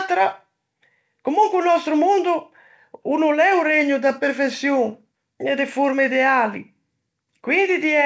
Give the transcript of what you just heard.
Comonque o nòstro mondo o no l'é o regno da perfeçion, e de forme ideali. Quindi diæ